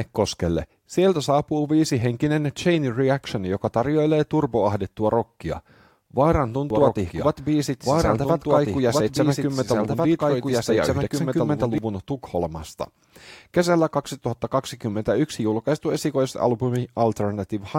äänekoskelle. Sieltä saapuu viisihenkinen Chain Reaction, joka tarjoilee turboahdettua rokkia – Vaaran tuntua tihkuvat biisit sisältävät kaikuja 70-luvun Detroitista ja 90-luvun Tukholmasta. Kesällä 2021 julkaistu esikoisalbumi Alternative